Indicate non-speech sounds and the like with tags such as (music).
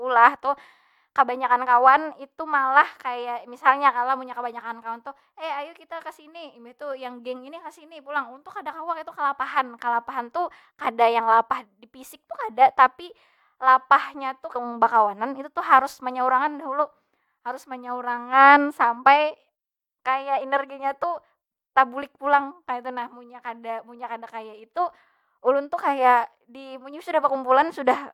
sakulah, tuh kabanyakan kawan itu malah kaya, misalnya kalo munnya kabanyakan kawan tu. Ai ayu kita ka sini, imbah itu yang genk ini ka sini pulang. Ulun tu kada kawa kaytu tu kalapahan. Kalapahan tu kada yang lapah di fisik tu kada. Tapi, lapahnya tu tuntung bakawanan itu tu harus manyaurangan dahulu. Harus manyaurangan, sampai kaya enrginya tu tabulik pulang kaytu nah. Munnya kada, munnya kada kaya itu, ulun tu kaya, (hesitation) munnya ulun sudah bakumpulah sudah.